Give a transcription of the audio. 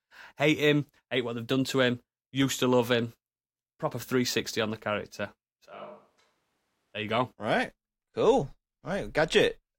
Hate him. Hate what they've done to him. Used to love him. Proper 360 on the character. So there you go. All right. Cool. All right, gadget.